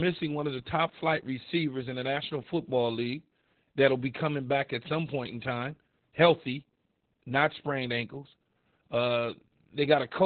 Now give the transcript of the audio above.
missing one of the top flight receivers in the National Football League that'll be coming back at some point in time, healthy not sprained ankles. Uh, they got a